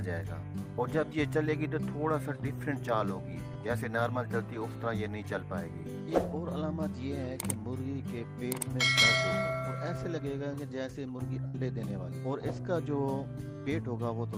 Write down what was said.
جائے گا اور جب یہ چلے گی تو تھوڑا سا ڈیفرنٹ چال ہوگی جیسے نارمل چلتی اس طرح یہ نہیں چل پائے گی ایک اور علامت یہ ہے کہ مرغی کے پیٹ میں درد ہوگا اور ایسے لگے گا کہ جیسے مرغی انڈے دینے والی اور اس کا جو پیٹ ہوگا وہ